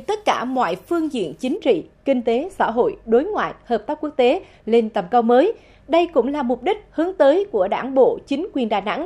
tất cả mọi phương diện chính trị, kinh tế, xã hội, đối ngoại, hợp tác quốc tế lên tầm cao mới. Đây cũng là mục đích hướng tới của Đảng bộ chính quyền Đà Nẵng